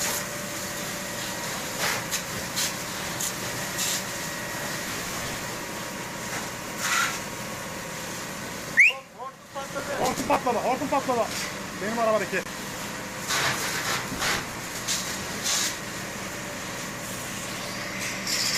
Hortum patladı, hortum patladı. Benim arabadaki.